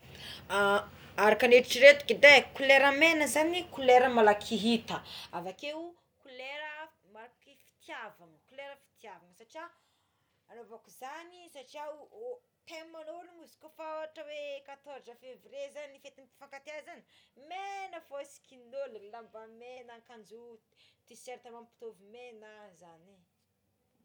Araka ny eritreretiko edy e kolera mena zagny kolera malaky hita avakeo kolera mariky fitiavana marika fitiavana satria anaovako zagny satri ao teman'ologno izy kôfa ohatra hoe quatorze fevrie tamigny fety ny mpifankatia zagny mena fogna sikinign'olo lamba mena akanjo tiserta mampitovy mena zagny é.